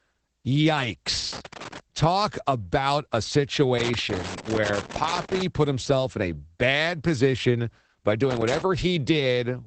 Yikes. Talk about a situation where Poppy put himself in a bad position by doing whatever he did